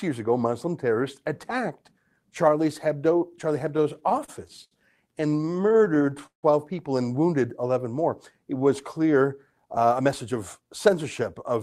years ago, Muslim terrorists attacked Charlie's Hebdo, Charlie Hebdo's office and murdered 12 people and wounded 11 more. It was clear uh, a message of censorship, of